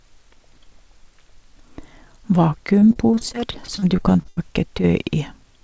- Vakuumposer som du kan pakke tøy i.